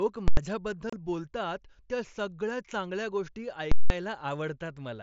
लोक माझ्याबद्दल बोलतात त्या सगळ्या चांगल्या गोष्टी ऐकायला आवडतात मला.